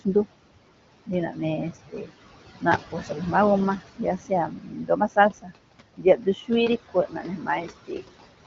xndú, rínaꞌne esteeꞌ naꞌpho̱ xa̱bo̱ ga̱jma̱á g a, ya sea̱ i̱ndo̱ó máꞌ sálsa, yaꞌduun xúwí rúꞌkhue̱n naꞌne jma̱á esteeꞌ